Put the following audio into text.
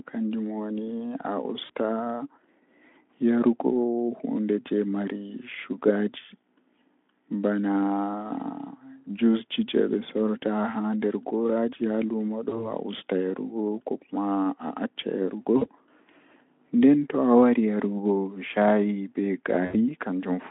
dum ndenmi hoosa kesum jei wadi man mi habba dum mi lorna bano mi tawi kiddum